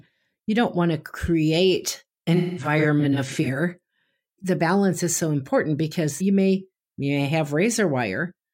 you don't want to create an environment of fear. The balance is so important because you may you may have razor wire,